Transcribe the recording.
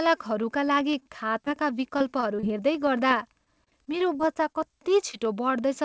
नाबालखहरूका लागि खाताका विकल्पहरू हेर्दैगर्दा मेरो बच्चा कति छिटो बढ्दैछ भन्ने